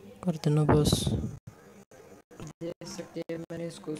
कर देना बस देख सकते हैं मैंने इसको